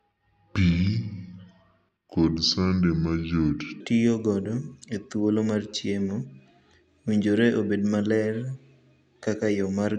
Pii kod sande ma joot tiyo godo ethuolo mar chiemo owinjore obed maler kaka yoo mar